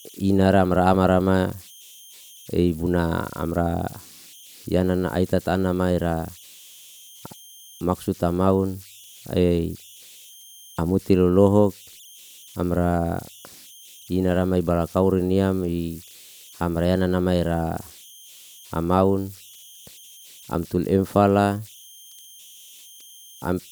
ina ra amara ma eibuna amra yanana aitata ana mai ra maksud'a mahun am uti lolohok amra inara mai balakauri ni am amra na maira amaun am tu elfala